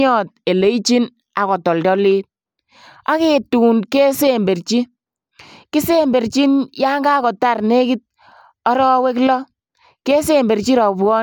eleichin ak kotoldolit, ak tun kesemberji kisemberjin yon kakotar negit orowek loo kesemberji